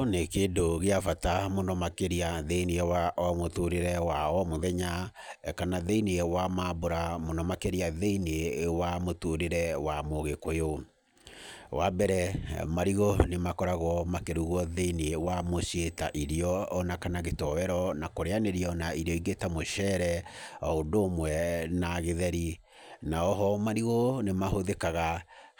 nĩ kĩndũ gĩa bata mũno makĩria thĩiniĩ wa o mũtũũrĩre wa o mũthenya kana thĩiniĩ wa mambũra mũno makĩria thĩiniĩ wa mũtũũrĩre wa mũgĩkũyũ. Wa mbere, marigũ nĩ makoragwo makĩrugwo thĩiniĩ wa mũciĩ ta irio kana gĩtoero na kũrĩanĩrio na irio ingĩ ta mũcere o ũndũ ũmwe na gĩtheri. Na o ho, marigũ nĩ mahũthĩkaga